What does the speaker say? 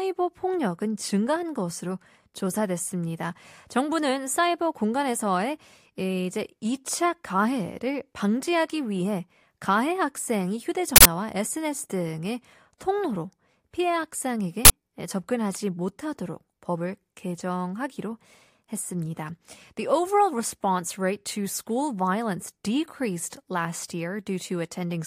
사이버폭력은 증가한 것으로 조사됐습니다. 정부는 사이버 공간에서의 예, 이제 2차 가해를 방지하기 위해 가해 학생이 휴대전화와 SNS 등의 통로로 피해 학생에게 예, 접근하지 못하도록 법을 개정하기로 했습니다. The overall response rate to school violence decreased last year due to attending